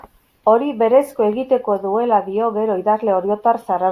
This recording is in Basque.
hori berezko egitekoa duela dio gero idazle oriotar